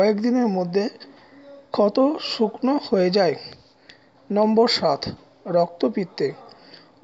কয়েকদিনের মধ্যে ক্ষত শুকনো হয়ে যায় নম্বর সাত রক্তপিত্তে